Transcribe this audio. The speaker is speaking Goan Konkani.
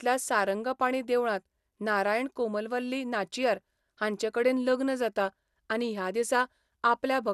सारंगापाणी देवळांत नारायण कोमलवल्ली नाचियार हांचेकडेन लग्न जाता आनी ह्या दिसा आपल्या